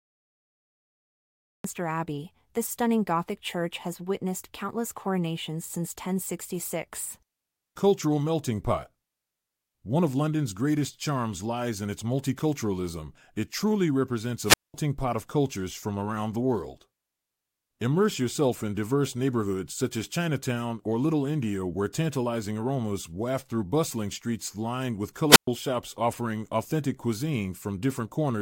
Westminster Abbey, this stunning Gothic church has witnessed countless coronations since 1066. Cultural melting pot. One of London's greatest charms lies in its multiculturalism, it truly represents melting pot of cultures from around the world. Immerse yourself in diverse neighborhoods such as Chinatown or Little India, where tantalizing aromas waft through bustling streets lined with colorful shops offering authentic cuisine from different corners